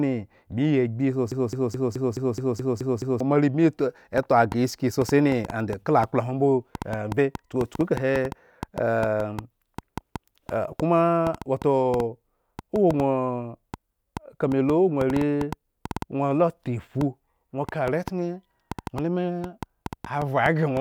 ne bmi yi tsotse koma wato awo gŋo kame lu ogŋo are ŋwo tta ala. ta iphu, ŋwo, ka arechken ŋwo ŋga otaiphu